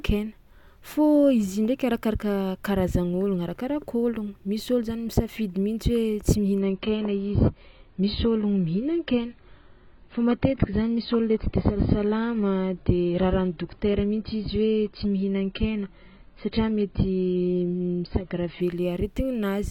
mihinan-kena fô izy i ndraiky arakaraka karazan'ôlogno arakaraka ôlogno, misy ôlo zany misafidy mihitsy hoe tsy mihinan-kena izy, misy ôlogno mihinan-kena fô matetiky zany misy ôlo le tsy de salasalama de raràn'ny dokotera mihitsy izy hoe tsy mihinan-kena satria mety mi-s'aggraver le aretigninazy